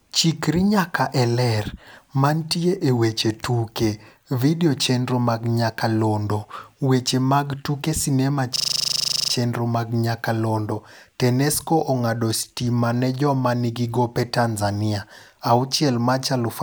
Chikri nyaka e Ler. Mantie e weche tuke. Video chenro mag nyakalondo. Weche mag tuke sinema chenro mag nyakalondo. Tanesco ong'ado sitima ne joma nigi gope Tanzania. 9 Machi